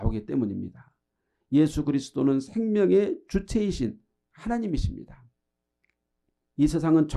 나오기 때문입니다. 예수 그리스도는 생명의 주체이신 하나님이십니다. 이 세상은